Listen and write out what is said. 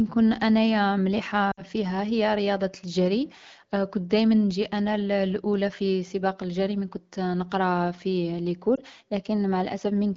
نكون أنايا مليحة فيها هي رياضة الجري. كنت دايما نجي أنا الـ الأولى في سباق الجري من كنت نقرا في ليكول. لكن مع الأسف من